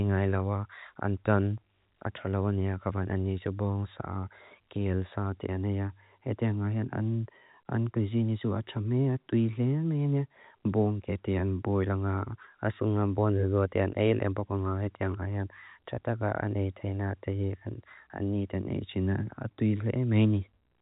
inga ea lawa. Antan atra lawan ea. Kavan an ea jo bong saa. Keel saa tean ea. Ea tean an ea. An kuisine achamea. Atwile ea meini. Bong ketean. Asungan bong hulotean. Ea ea bokoan an ea. Ea tean an ea. Chataka an ea teina. Atwile ea meini.